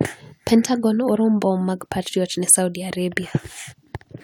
Pentagon oro mbom mag Patriot ne Saudi Arabia.